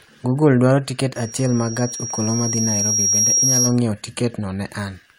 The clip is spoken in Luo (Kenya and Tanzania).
google adwaro tiket achiel ma gach okolomodhi nairobi bende inyalo ng'iewo tiketno ne an